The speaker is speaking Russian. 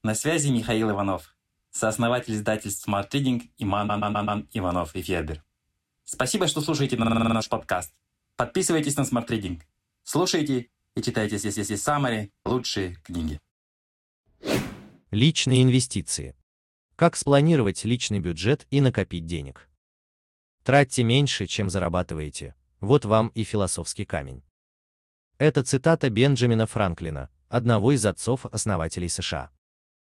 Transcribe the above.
На связи Михаил Иванов, сооснователь издательств Smart Reading Иман Иванов и Федер. Спасибо, что слушаете наш подкаст. Подписывайтесь на Smart Reading. Слушайте и читайте самые лучшие книги. Личные инвестиции. Как спланировать личный бюджет и накопить денег? Тратьте меньше, чем зарабатываете. Вот вам и философский камень. Это цитата Бенджамина Франклина, одного из отцов-основателей США.